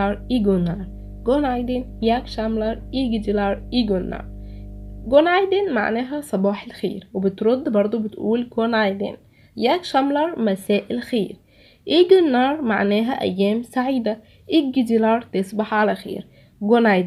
إيجونار جونايدين ياك شاملر إيجيزيلار إيجونار جونايدين معناها صباح الخير وبترد برضو بتقول جونايدين ياك شاملر مساء الخير إيجونار معناها أيام سعيدة إيجيديلار تصبح على خير جونايدين